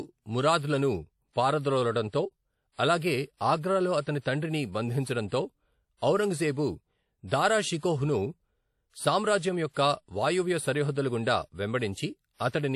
మురాద్లను పారద్రోలడంతో అలాగే ఆగ్రాలో అతని తండ్రిని బంధించడంతో, ఔరంగజేబు దారా షికోహ్ను సామ్రాజ్యం యొక్క వాయువ్య సరిహద్దుల గుండా వెంబడించి అతడిని